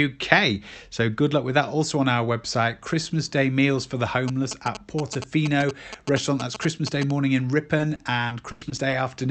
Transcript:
So good luck with that. Also on our website, Christmas Day meals for the homeless at Portofino restaurant. That's Christmas Day morning in Ripon and Christmas Day afternoon